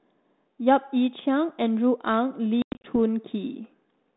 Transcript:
Yap Ee Chian Andrew Ang and Lee Choon Kee